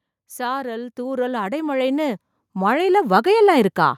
சாரல், தூறல், அடை மழைன்னு மழைல வகையெல்லாம் இருக்கா?